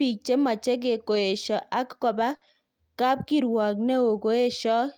biik che mache koesio ak koba kapkirwok neo koesio